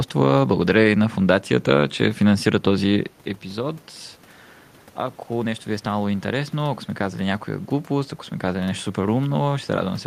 Костова. Благодаря и на фундацията, че финансира този епизод. Ако нещо ви е станало интересно, ако сме казали някоя глупост, ако сме казали нещо супер умно, ще се радвам да се обадите